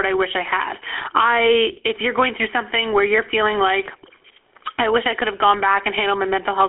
I wish I had. I if you're going through something where you're feeling like I wish I could have gone back and handled my mental health